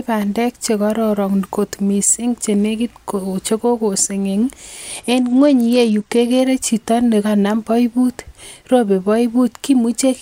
bandek chekororon kot missing chenekit koseng'eng en ng'weny ireu kekere chito nekanam boibut robe boibut kimuche